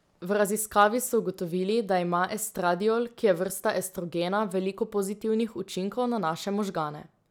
V raziskavi so ugotovili, da ima estradiol, ki je vrsta estrogena, veliko pozitivnih učinkov na naše možgane.